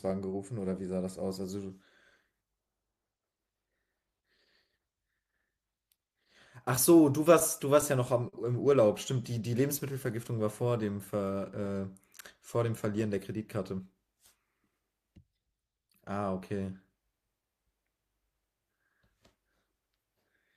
gerufen, oder wie sah das aus? Also, du, Ach so, du warst, du warst ja noch am, im Urlaub. Stimmt, die, die Lebensmittelvergiftung war vor dem Ver, äh, vor dem Verlieren der Kreditkarte. Ah, okay.